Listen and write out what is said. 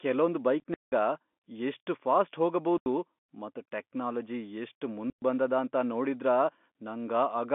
ಕೆಲೊಂದ್ ಬೈಕ್ನ್ಯಾಗ ಎಷ್ಟ್ ಫಾಸ್ಟ್ ಹೋಗಭೌದು ಮತ್ ಟೆಕ್ನಾಲಜಿ ಎಷ್ಟ್ ಮುಂದ್ ಬಂದದ ಅಂತ ನೋಡಿದ್ರ ನಂಗ